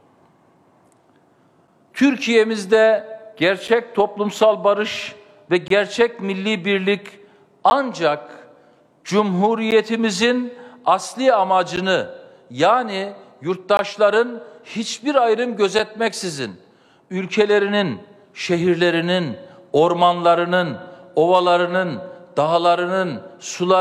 Türkiye'mizde gerçek toplumsal barış ve gerçek milli birlik ancak Cumhuriyetimizin asli amacını yani yurttaşların hiçbir ayrım gözetmeksizin ülkelerinin, şehirlerinin, ormanlarının, ovalarının, dağlarının,